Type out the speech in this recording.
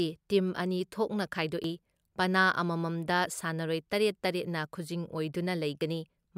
team ꯑꯅꯤꯊꯣꯛꯅ ꯈꯥꯏꯗꯣꯛꯏ ꯄꯥꯅꯥ ꯑꯃꯃꯝꯗ ꯁꯥꯟꯅꯔꯣꯏ ꯇꯔꯦꯠ ꯇꯔꯦꯠꯅ ꯈꯨꯖꯤꯡ ꯑꯣꯏꯗꯨꯅ ꯂꯩꯒꯅꯤ